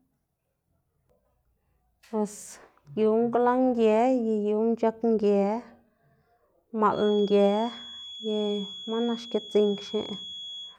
pues yu ngla nge ye yu mc̲h̲ag nge, maꞌl nge y man nak xkildziꞌng xneꞌ